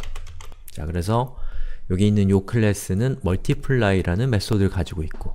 자, 그래서 여기 있는 요 클래스는 multiply라는 메소드를 가지고 있고